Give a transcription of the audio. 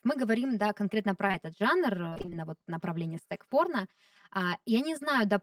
Мы говорим, да, конкретно про этот жанр, именно вот направление стек-порно. А, я не знаю